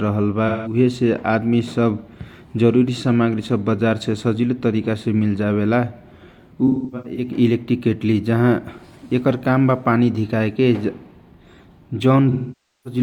रहलवा उहेसे आदमी सब जरूरी साम्रग्री बजार से सजिलो तरिका छे मिल जावेला उमे बाएक इलेक्ट्रीक केटली जहा एकर काम बा पानी धिकाय के जौन सजिलो